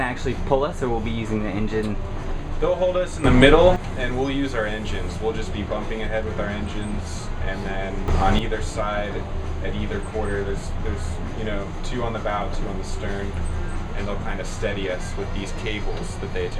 to actually pull us, or we'll be using the engine They'll hold us in the middle and we'll use our engines. We'll just be bumping ahead with our engines and then on either side at either quarter there's there's you know two on the bow, two on the stern and they'll kind of steady us with these cables that they